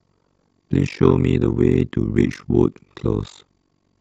Please Show Me The Way to Ridgewood Close